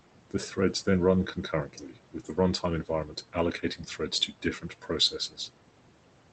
The threads then run concurrently, with the runtime environment allocating threads to different processors.